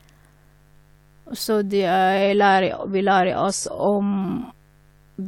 Og så de jeg lære å vi lære oss om